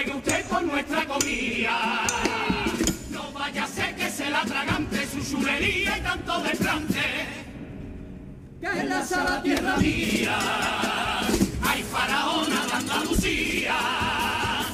usted con nuestra comida. No vaya a ser que se la tragante su chulería y tanto desplante Enlaza la tierra mía, hay faraona de Andalucía,